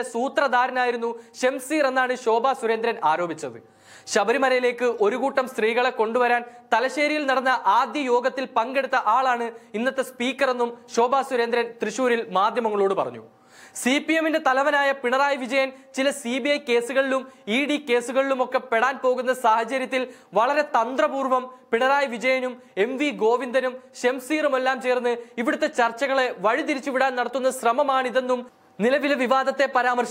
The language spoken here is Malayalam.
സൂത്രധാരനായിരുന്നു ഷംസീർ എന്നാണ് ശോഭ സുരേന്ദ്രൻ ആരോപിച്ചത് ശബരിമലയിലേക്ക് ഒരു കൂട്ടം സ്ത്രീകളെ കൊണ്ടുവരാൻ തലശ്ശേരിയിൽ നടന്ന ആദ്യ യോഗത്തിൽ പങ്കെടുത്ത ആളാണ് ഇന്നത്തെ സ്പീക്കറെന്നും ശോഭ സുരേന്ദ്രൻ തൃശൂരിൽ മാധ്യമങ്ങളോട് പറഞ്ഞു സി പി എമ്മിൻ്റെ തലവനായ പിണറായി വിജയൻ ചില സി ബി ഐ കേസുകളിലും ഇ ഡി കേസുകളിലുമൊക്കെ പെടാൻ പോകുന്ന സാഹചര്യത്തിൽ വളരെ തന്ത്രപൂർവ്വം പിണറായി വിജയനും എം വി ഗോവിന്ദനും ഷംസീറുമെല്ലാം ചേർന്ന് ഇവിടുത്തെ ചർച്ചകളെ വഴിതിരിച്ചുവിടാൻ നടത്തുന്ന ശ്രമമാണിതെന്നും നിലവിലെ വിവാദത്തെ പരാമർശിച്ച്